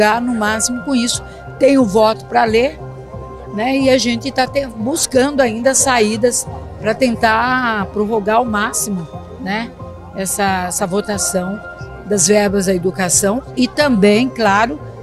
no máximo com isso. Tenho voto para ler, né? E a gente está buscando ainda saídas para tentar prorrogar ao máximo né, essa, essa votação das verbas da educação e também, claro,